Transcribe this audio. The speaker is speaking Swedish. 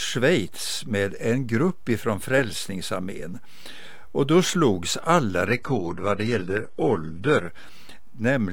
Schweiz med en grupp ifrån Frälsningsarmén och då slogs alla rekord vad det gällde ålder